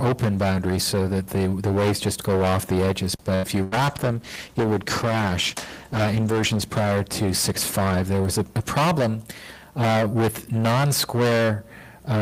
open boundaries so that the, the waves just go off the edges. But if you wrap them, it would crash. Uh, in versions prior to 6.5, there was a, a problem uh, with non-square uh,